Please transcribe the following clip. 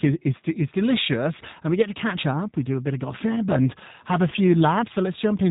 is, is, is delicious, and we get to catch up. We do a bit of gossip and have a few laughs. So let's jump